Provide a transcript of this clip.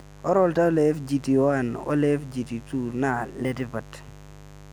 Ore oltau Le FGT1 ole FGT2 naa letipat.